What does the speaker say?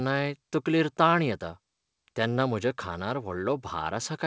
केन्नाय, तकलेर ताण येता, तेन्ना म्हज्या खांदार व्हडलो भार आसा